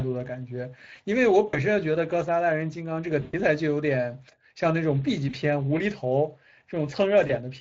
多的感觉，因为我本身就觉得《哥斯拉大战金刚》这个材就有点像那种 B 级片无厘头，这种蹭热点的